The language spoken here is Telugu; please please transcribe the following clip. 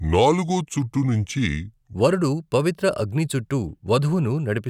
నాలుగో చుట్టునించి, వరుడు పవిత్ర అగ్ని చుట్టూ వధువును